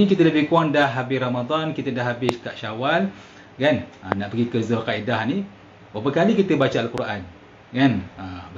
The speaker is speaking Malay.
kita lebih kurang dah habis Ramadan, kita dah habis kat Syawal, kan? Ha, nak pergi ke Zulkaidah ni. Berapa kali kita baca Al-Quran? Kan? Ha,